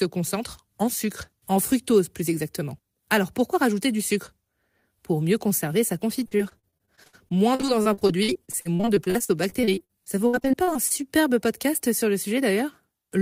concentrent en sucre, en fructose plus exactement. Alors pourquoi rajouter du sucre Pour mieux conserver sa confiture. Moins d'eau dans un produit, c'est moins de place aux bactéries. Ça vous rappelle pas un superbe podcast sur le sujet d'ailleurs